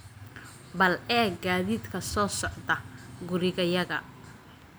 bal eeg gaadiidka soo socda gurigayaga